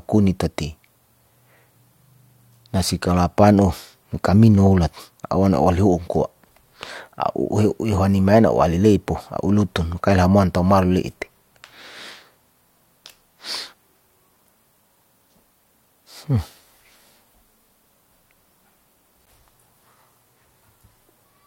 kuni tati nasi kapan oh kamini holat awan a'u hali hokoa a'u huehui hani mayana ao alilepo a'u lutun kali amhuan tau malu leite